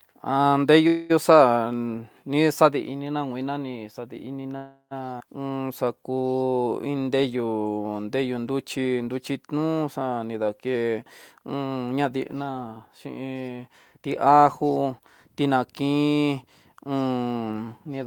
Han deyo xa'a ni xadi inina muina ní, xadi ininá xaku iin deyó'o, deyú nruxhi nruxhi no xa'á, nidake un ñadiiná xhin ti ajo, tinankin, un